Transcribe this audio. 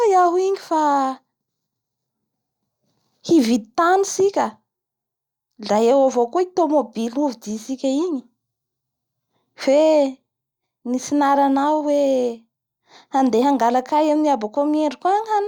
enao igny fa te hanoratsy boky; Ka i boky tianao hosorata iomoban'ino? Momba ny raza bara moa? Moa moban'ny raha iengatsika henaniky